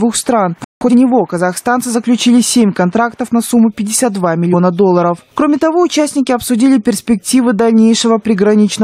двух стран. В ходе него казахстанцы заключили семь контрактов на сумму 52 миллиона долларов. Кроме того, участники обсудили перспективы дальнейшего приграничного